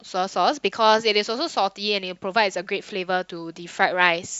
soya sauce because it is also salty and it provides a great flavour to the fried rice